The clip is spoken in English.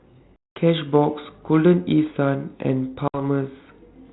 Cashbox Golden East Sun and Palmer's